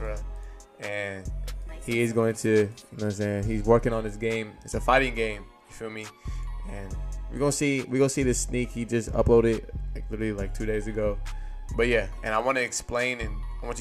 and he is going to, you know what I'm saying? He's working on his game. It's a fighting game. You feel me? And we're gonna see we're gonna see this sneak he just uploaded like literally like two days ago. But yeah, and I wanna explain and I want